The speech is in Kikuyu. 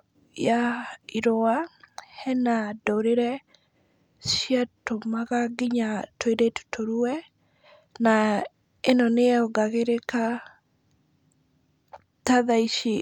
ya irua, henda ndũrĩrĩ ciatũmaga nginya tũirĩtu tũrue, na ĩno nĩ yogarĩka, ta thaa ici